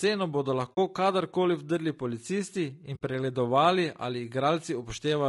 sceno bodo lahko kadar koli vdrli policisti in pregledovali, ali igralci upoštevajo